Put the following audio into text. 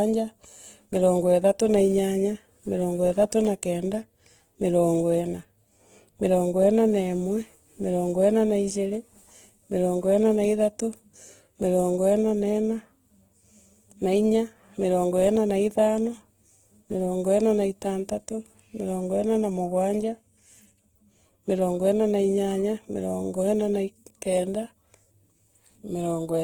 mirango ithatu na inyanya mironmgo ithatu na kenda, mirango ina, mirango ina na imwe, mirango ina na ijiri, mirongo ina na ithatu, mirango ina na ina, na inya mirongo ina na ithano, mirongo ina na itantaru, mirango ma na magwanja, mirango ina na inyanya mirango iria na kenda, mirongo